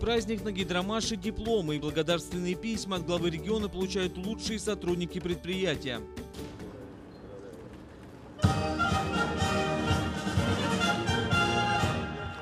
праздник на гидромаше дипломы и благодарственные письма от главы региона получают лучшие сотрудники предприятия.